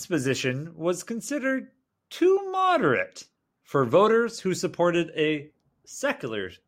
position was considered too moderate for voters who supported a secular